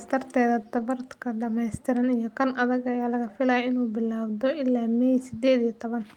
darteed, tababarka dhameystiran iyo kan adag ayaa la filayaa inuu bilaabo ilaa May sided iyo towan.